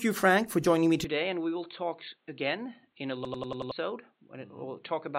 you, Frank, for joining me today. And we will talk again in a longer episode when we mm-hmm. will talk